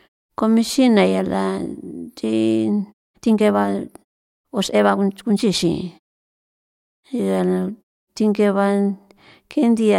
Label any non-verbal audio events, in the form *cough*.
k *hesitation* ixina ya la thi thi thingeba ux'eba unchixin ya la thingeban ke nthia